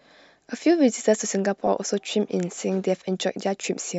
A few visitors to Singapore also chimed in saying they've enjoyed their trips